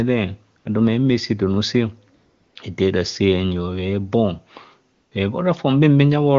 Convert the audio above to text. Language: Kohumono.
ano ado mee humor ess don a ose, edeb rase henyi bhebo, ora fon bem bem aja